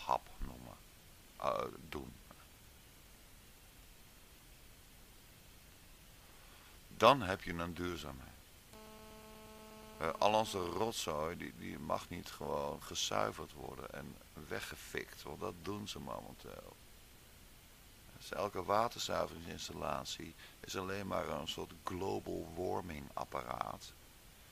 noemen, eh, doen. Dan heb je een duurzaamheid. Eh, al onze rotzooi, die, die mag niet gewoon gezuiverd worden en weggefikt. Want dat doen ze momenteel. Dus elke waterzuiveringsinstallatie is alleen maar een soort global warming apparaat.